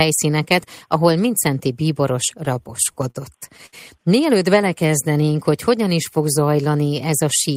helyszíneket, ahol Mincenti bíboros raboskodott. Mielőtt belekezdenénk, hogy hogyan is fog zajlani ez a